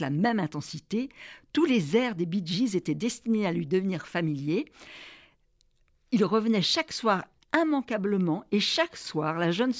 la même intensité. Tous les airs des Bee Gees étaient destinés à lui devenir familiers. Il revenait chaque soir immanquablement, et chaque soir, la jeune